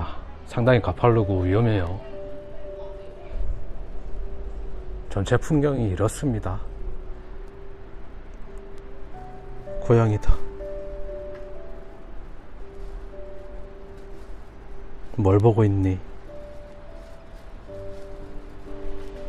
상당히 가파르고 위험해요 전체 풍경이 이렇습니다 고양이다 뭘 보고 있니?